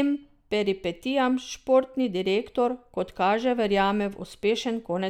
peripetijam športni direktor, kot kaže, verjame v uspešen konec